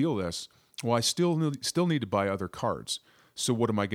this. Well, I still still need to buy other cards. So what am I going